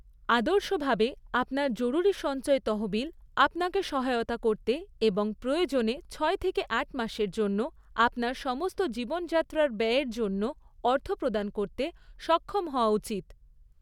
আদর্শভাবে, আপনার জরুরী সঞ্চয় তহবিল আপনাকে সহায়তা করতে এবং প্রয়োজনে ছয় থেকে আট মাসের জন্য আপনার সমস্ত জীবনযাত্রার ব্যয়ের জন্য অর্থ প্রদান করতে সক্ষম হওয়া উচিত।